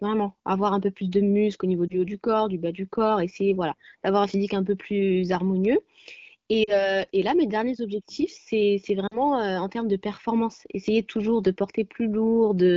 vraiment. Avoir un peu plus de muscles au niveau haut du corps, du bas du corps, essayer, voilà, d'avoir un physique un peu plus harmonieux. Et, euh, et là, mes derniers objectifs, c'est, c'est vraiment euh, en termes de performance. Essayer toujours de porter plus lourd, de,